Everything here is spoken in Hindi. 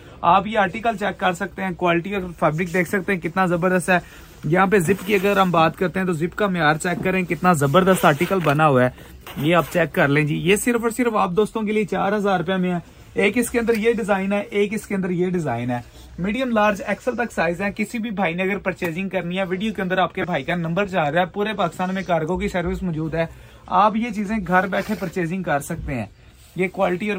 आप ये आर्टिकल चेक कर सकते हैं क्वालिटी और फैब्रिक देख सकते हैं कितना जबरदस्त है यहाँ पे जिप की अगर हम बात करते हैं तो जिप का मैार चेक करें कितना जबरदस्त आर्टिकल बना हुआ है ये आप चेक कर लें जी ये सिर्फ और सिर्फ आप दोस्तों के लिए चार हजार रुपए में है एक इसके अंदर ये डिजाइन है एक इसके अंदर ये डिजाइन है मीडियम लार्ज एक्सल तक साइज है किसी भी भाई ने अगर परचेजिंग करनी है वीडियो के अंदर आपके भाई का नंबर जा रहा है पूरे पाकिस्तान में कार्गो की सर्विस मौजूद है आप ये चीजें घर बैठे परचेजिंग कर सकते हैं ये क्वालिटी और